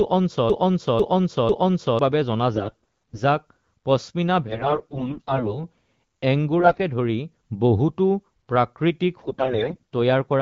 বাবে জনাজাত, যাক পশমিনা, ভেড়াৰ ঊণ আৰু এংগোৰাকে ধৰি বহুতো প্ৰাকৃতিক সূতাৰে তৈয়াৰ